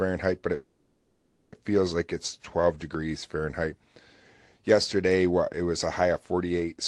Fahrenheit, but it feels like it's 12 degrees Fahrenheit. Yesterday, it was a high of 48,